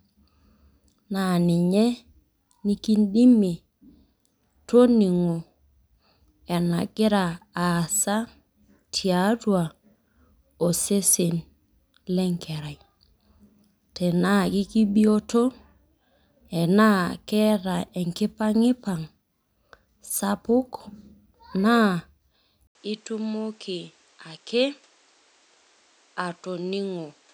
naa ninye nekindimie toning'o enegira aasa tiatua osesen le enkerai, tanaake kebioto tanaa eata enkipang'ipang' sapuk naake itumoki atoning'o